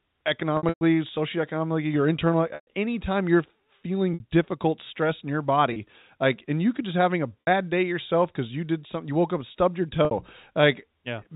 economically, socioeconomically, your internal. Anytime you're feeling difficult stress in your body like, and you could just having a bad day yourself because you did something, you woke up and stubbed your toe. Like, yeah.